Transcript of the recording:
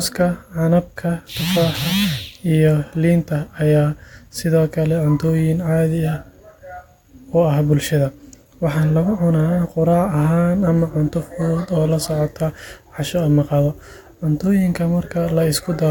mooska, canabka, tufaaxa iyo liinta ayaa sidoo kale cuntooyin caadi ah u ah bulshada, waxaana lagu cunaa quraac ahaan ama cunto fudud oo la socda casho ama qado. Cuntooyinkan marka la isugu